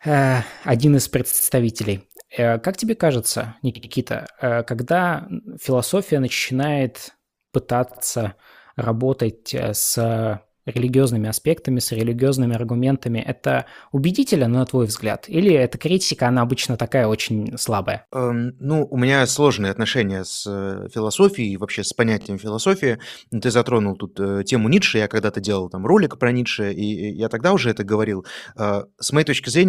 один из представителей. Э, как тебе кажется, Никита, э, когда философия начинает пытаться работать э, с религиозными аспектами, с религиозными аргументами, это убедительно, на твой взгляд? Или эта критика, она обычно такая очень слабая? Эм, ну, у меня сложные отношения с э, философией, вообще с понятием философии. Ну, ты затронул тут э, тему Ницше, я когда-то делал там ролик про Ницше, и, и я тогда уже это говорил. Э, с моей точки зрения,